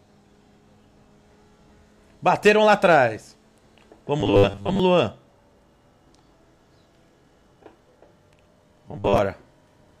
Bateram lá atrás. Vamos, Luan. Vamos, Luan. Vambora.